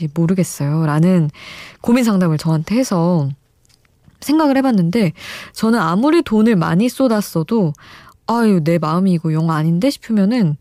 모르겠어요라는 고민 상담을 저한테 해서 생각을 해봤는데 저는 아무리 돈을 많이 쏟았어도 아유 내 마음이 이거 영 아닌데 싶으면은